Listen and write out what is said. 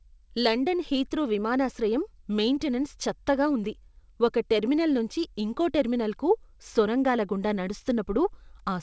London Heathrow విమానాశ్రయం maintenance చెత్తగా ఉంది. ఒక టెర్మినల్ నుంచి ఇంకో టెర్మినల్కు సొరంగాల గుండా నడుస్తున్నప్పుడు, ఆ